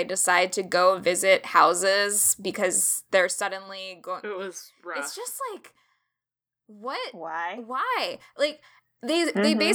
decide to go visit houses because they're suddenly going. It was rough. It's just like, what? Why? Why? Like, they, mm-hmm. they